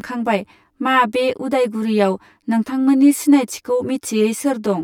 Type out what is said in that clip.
जोंखांबाय मा बे उदायगुरियाव नोंथांमोननि सिनायथिखौ मिथियै सोर दं